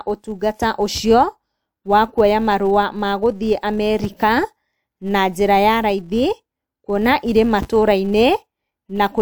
ũtungata ũcio, wa kwoya marũa magũthiĩ America, na njĩra ya raithi, kwona irĩ matũra-inĩ, na